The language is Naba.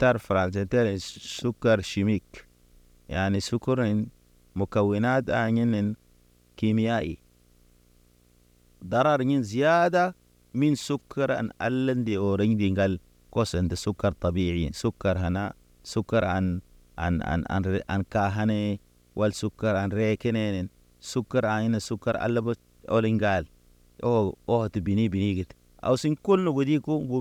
tar fra ze sukar chimique, yane sukuren mo kaw ye na ɗa yenen. Kim yayi, darar ɲin ziada min sukuran ala nde o reɲ diŋgal. Kosen nde sukar tabiye yen in suk, sukar ana sukar an, an an anre anka hane. Wal sukar al rɛkɛnɛnen, sukar aɲe ne sukar ala ɓot, ɔliŋ ŋgal. O, ɔ te bini bini get awsiŋ kulu odi ko ŋgomi